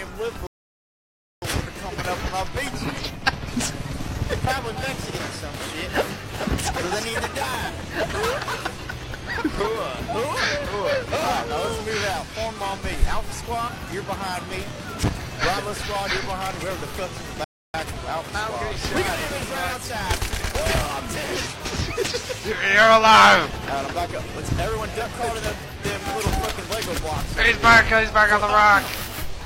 liberals that are coming up on our will beat you. probably Mexican or some shit. So they need to die. Hooah. Hooah. Hooah on me. Alpha Squad, you're behind me. Bravo Squad, you're behind whoever the fuck's in the back of Alpha Squad. Okay, sure. We got enemies right outside. you're alive! Alright, I'm back up. Let's everyone duck call to them, them little fucking Lego blocks. He's right back, he's back on the rock.